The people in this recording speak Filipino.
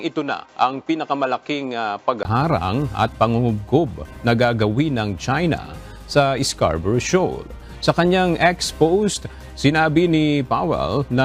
ito na ang pinakamalaking ah, pagharang at pangungubkob na gagawin ng China sa Scarborough Shoal. Sa kanyang ex-post, Sinabi ni Powell